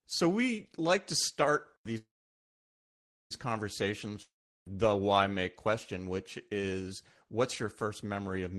So, we like to start these conversations the why make question, which is what's your first memory of